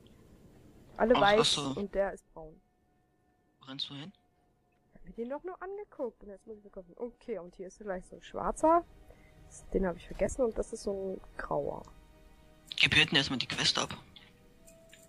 Alle ach, weiß so. und der ist braun. Rennst du hin? hab ich den doch nur angeguckt und jetzt muss ich verkaufen. Okay, und hier ist vielleicht so ein schwarzer. Den habe ich vergessen und das ist so ein grauer. Gib hier hinten erstmal die Quest ab.